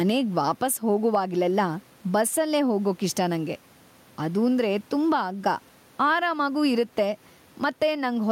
ಮನೆಗ್ ವಾಪಸ್ ಹೋಗೋವಾಗ್ಲೆಲ್ಲ ಬಸ್ಸಲ್ಲೇ ಹೋಗೋಕಿಷ್ಟ ನಂಗೆ. ಅದೂಂದ್ರೆ ತುಂಬಾ ಅಗ್ಗ, ಆರಾಮಾಗೂ ಇರತ್ತೆ ಮತ್ತೆ ನಂಗ್